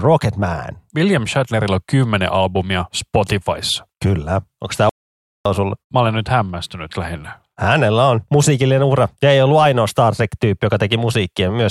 Rocketman. William Shatnerilla on kymmenen albumia Spotifyssa. Kyllä. Onko tämä sulle? Mä olen nyt hämmästynyt lähinnä. Hänellä on musiikillinen ura ja ei ollut ainoa Star Trek-tyyppi, joka teki musiikkia. Myös